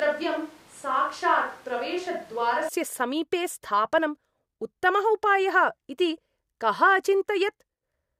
द्रव्यं साक्षात् प्रवेशद्वारस्य समीपे स्थापनं उत्तमः उपायः इति कः अचिन्तयत्?